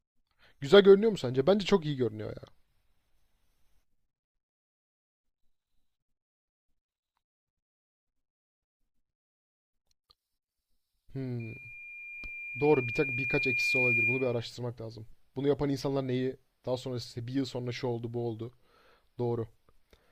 Güzel görünüyor mu sence? Bence çok iyi görünüyor ya. Hmm. Doğru bir tak birkaç eksisi olabilir. Bunu bir araştırmak lazım. Bunu yapan insanlar neyi daha sonra işte bir yıl sonra şu oldu bu oldu. Doğru.